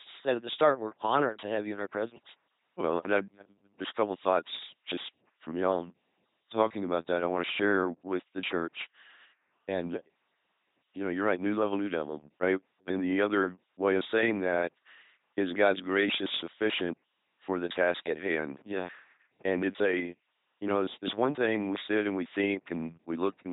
said at the start, we're honored to have you in our presence. Well, now there's a couple thoughts just from y'all talking about that I want to share with the church. And, you know, you're right, new level, new devil, right? And the other way of saying that is God's gracious sufficient for the task at hand. Yeah. And it's a, you know, it's, it's one thing we sit and we think and we look and